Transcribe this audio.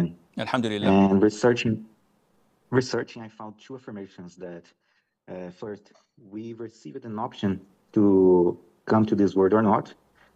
Alhamdulillah. And researching, researching, I found two affirmations that uh, first, we received an option to come to this world or not.